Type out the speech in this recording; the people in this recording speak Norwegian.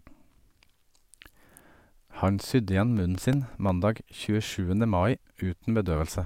- Han sydde igjen munnen sin mandag 27. mai uten bedøvelse.